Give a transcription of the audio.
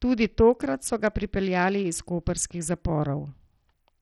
Tudi tokrat so ga pripeljali iz koprskih zaporov.